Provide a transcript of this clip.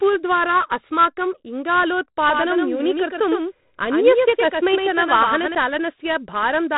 द्वारा अस्माकम् इङ्गालोत्पादनं न्यूनीकर्तुम्, अन्यस्य कस्मैचन वाहनचालनस्य भारम्